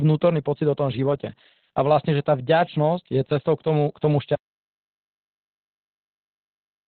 vnútorný pocit o tom živote. A vlastne, že tá vďačnosť je cestou k tomu, k tomu šťastu,